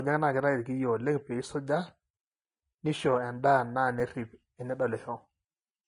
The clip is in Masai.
inkonyek na kitayu ilkiyo oleng peisuja. nisho endaa na nerip enedolisho.